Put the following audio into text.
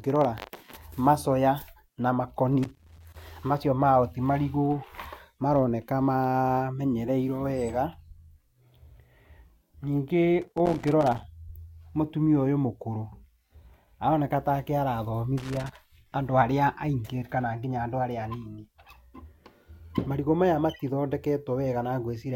ũngĩrora macoya na makoni macio mao ti marigũ maroneka mamenyereirwo wega. Ningĩ ũngĩrora mũtumia ũyũ mũkũrũ aroneka tarĩke arathomithia andũ arĩa aingĩ kana andũ arĩa anini. Marigũ maya matithondeketwo wega na ngwĩciria